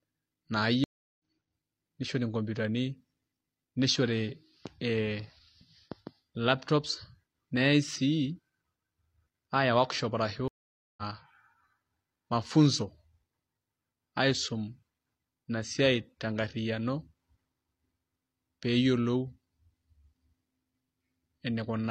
nayieu, nishori nkomputani, nishori laptops neyae sii aaya workshop ashu mafunzo aisum, ina siai tenkariyiano. pee eyiolou enikuna